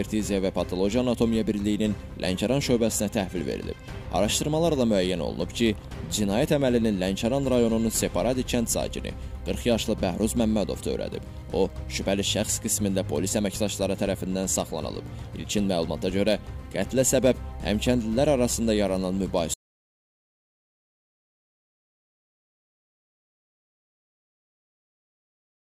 Ekspertiziya və Patoloji Anatomiya Birliyinin Lənkəran şöbəsinə təhvil verilib. Araşdırmalarla müəyyən olunub ki, cinayət əməlinin Lənkəran rayonunun Separadi kənd sakini 40 yaşlı Bəhruz Məmmədov da öyrədib. O, şübhəli şəxs qismində polis əməkdaşları tərəfindən saxlanılıb. İlkin məlumata görə qətlə səbəb həmkəndlilər arasında yaranan mübahisə